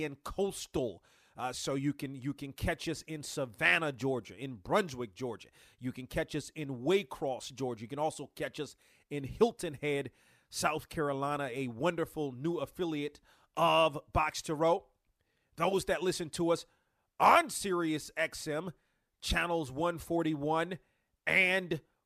Coastal. Uh, so you can you can catch us in Savannah, Georgia, in Brunswick, Georgia. You can catch us in Waycross, Georgia. You can also catch us in Hilton Head, South Carolina, a wonderful new affiliate of Box to Row. Those that listen to us on Sirius XM, channels 141 and